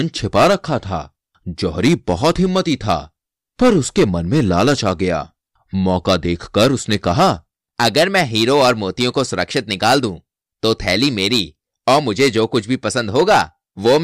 छिपा रखा था जौहरी बहुत हिम्मती था पर उसके मन में लालच आ गया मौका देखकर उसने कहा अगर मैं हीरो और मोतियों को सुरक्षित निकाल दूं तो थैली मेरी और मुझे जो कुछ भी पसंद होगा वो